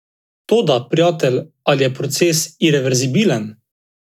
Toda, prijatelj, ali je proces ireverzibilen?